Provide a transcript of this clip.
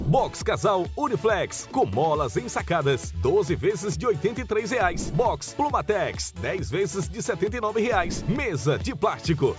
Box Casal Uniflex, com molas ensacadas, 12 vezes de R$ 83,00. Box Plumatex, 10 vezes de R$ 79,00. Mesa de plástico,